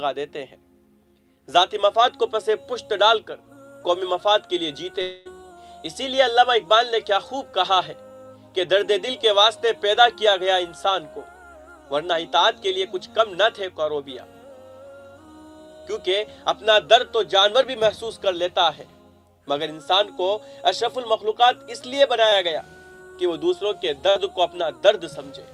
लगा देते हैं ज़ाती मफाद को पसे पुष्ट डालकर कौमी मफाद के लिए जीते हैं इसीलिए अल्लामा इकबाल ने क्या खूब कहा है कि दर्द दिल के वास्ते पैदा किया गया इंसान को वरना इताद के लिए कुछ कम न थे कौरबिया क्योंकि अपना दर्द तो जानवर भी महसूस कर लेता है मगर इंसान को अशरफुल मखलूक इसलिए बनाया गया कि वो दूसरों के दर्द को अपना दर्द समझे